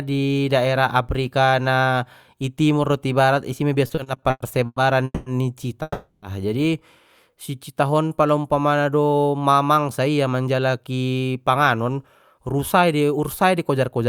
di daerah afrika na i timur dot i barat isi mei biasona parsebaran ni citah jadi si citah on pala umpamana do mamamgsa ia manjalaki panganon rusai dei ursa dei kojar